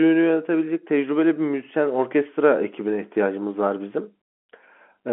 düğünü yönetebilecek tecrübeli bir müzisyen orkestra ekibine ihtiyacımız var bizim.